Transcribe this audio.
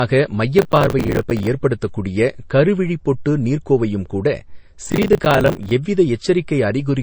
மையப் பார்வை இழப்பை ஏற்படுத்தக்கூடிய கருவிழிப் பொட்டு நீர்க்கோர்வையும் கூட சிறிது காலம் எவ்வித எச்சரிக்கை அறிகுறிகளும்